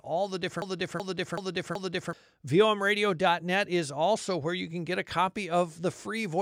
all the different VOMradio.net is also where you can get a copy of the free